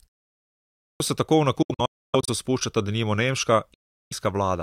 Letos se tako v nakup novih lovcev spuščata denimo nemška belgijska vlada.